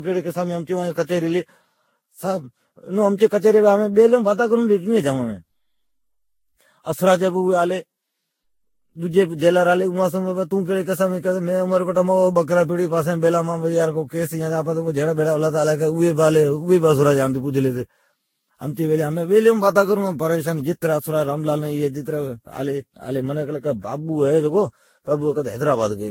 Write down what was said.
ھی، امین ھمین کچھری کرون ڈجی کنگی جائون۔ اسرا جی جیلر آلی اوان کیلی تون کیڑی کیسام ھی، اوڑین کیلی یار مین عمرکوٹا جی بکرا پڑیٹھ کو جھیڑا ھلا اوی بھی آلی، ھمین باتا پلی کرون کنگی جائون۔ جتری راملال ایی الی کیئی بابو ہے جکو کہ حیدرآباد گی